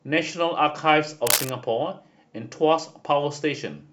National Archives of Singapore and Tuas Power Station